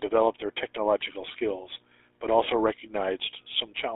developed their technological skills, but also recognized some